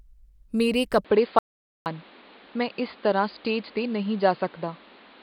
ਮੇਰਾ ਕੱਪੜੇ ਫੱਟ ਹਨ। ਮੈਂ ਇਸ ਤਰ੍ਹਾਂ ਸਟੇਜ 'ਤੇ ਨਹੀਂ ਜਾ ਸਕਦਾ।